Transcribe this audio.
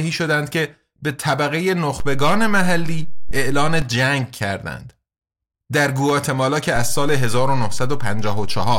شدند که به طبقه نخبگان محلی اعلان جنگ کردند. در گواتمالا که از سال 1954